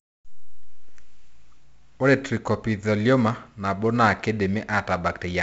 Ore trichoepithelioma nabo naa kidimi atabak teyiangata.